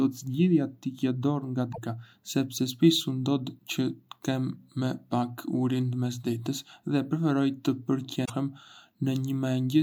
Do të zgjidhja të hiqja dorë nga dreka, sepse shpissu ndodh që të kem më pak uri në mes të ditës dhe preferoj të përqendrohem në një mëngjes